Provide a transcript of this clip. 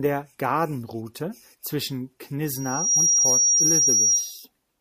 der Garden Route zwischen Knysna und Port Elizabeth.